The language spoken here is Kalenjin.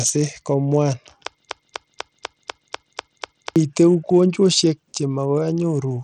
mitei ugonjwoshek cheuu nebo